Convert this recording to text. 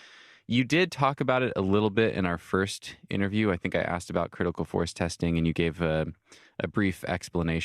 you did talk about it a little bit in our first interview. I think I asked about critical force testing, and you gave a, a brief explanation